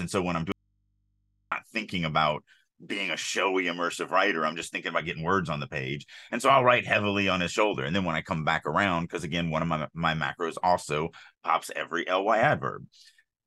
And so when I'm doing not thinking about being a showy immersive writer i'm just thinking about getting mm-hmm. words on the page and so i'll write heavily on his shoulder and then when i come back around because again one of my, my macros also pops every ly adverb